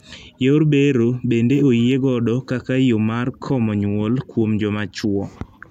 Yor bero bende oyie godo kaka yoo mar komo nyuol kuom joma chwo.